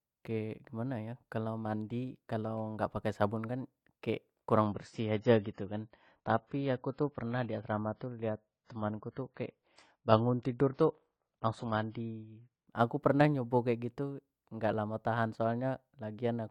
kek-kek giamano yo kalau mandi kalau dak pake sabun kan kek kurang bersih aja gitu kan, tapi aku tu pernah kek di asrama tu kek bangun tidur tu langsung mandi, aku oernah tu nyubo kayak gitu tu gak lamo tahan soal nyo aku